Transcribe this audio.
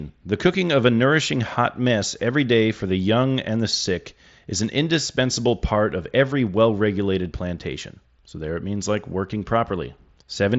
The cooking of a nourishing hot mess every day for the young and the sick is an indispensable part of every well regulated plantation. So there it means like working properly.